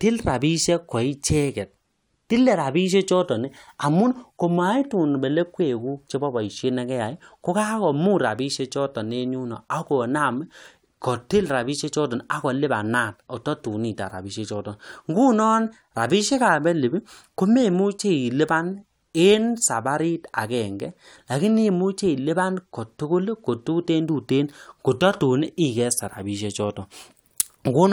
tilee rabishek chotok akoi